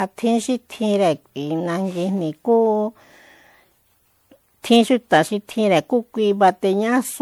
tjin xi tjinre k'ui nanguijni kú tjin xuta xi tjinre ku kui bateñasun